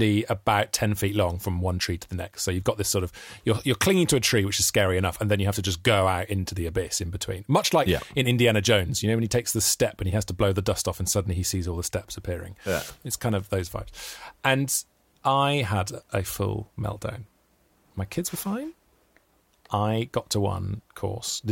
about 10 feet long from one tree to the next. So you've got this sort of, you're, you're clinging to a tree, which is scary enough, and then you have to just go out into the abyss in between. Much like yeah. in Indiana Jones, you know, when he takes the step and he has to blow the dust off, and suddenly he sees all the steps appearing. Yeah. It's kind of those vibes. And I had a full meltdown. My kids were fine. I got to one course, did